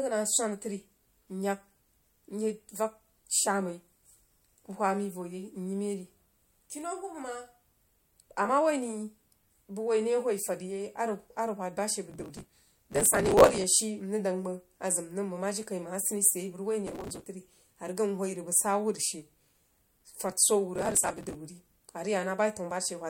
nah swana tri nyak mye vak shaa mai kuh whah mai voyai myi mai ri kinau hubbi mah a mah woi ni bag woi ni a whoi fad rig yai a rig arig whad ba she bəg dri wuh ri dan san re wuh a rig yad shi mrig dang bəg a zəm nəm mang mah jiri kai mang asii sid yai bəg woi ni a rig wag zoh tri a rigau whoi rig she fad soo wuh rig a rig sah bəg dri wuh ri a rig yah na bəi tanu-bari she whan